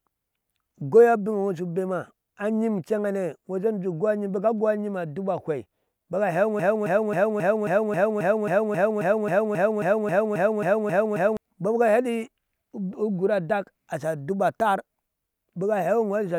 goi abinne wosu bema ayim can hane wosu iya noju goi ayim bika goi ayim aduba hwei baka hewinwo bobika hati agur da asha duba tar, bika hewinwo asha